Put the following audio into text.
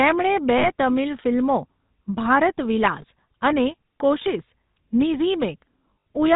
તેમણે બે તમિલ ફિલ્મો 'ભારત વિલાસ' અને 'કોશિસ'ની રિમેક